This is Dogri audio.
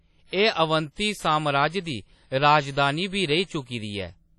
एह्‌‌ अवंती सामराज दी राजधानी बी रेही चुकी दी ऐ।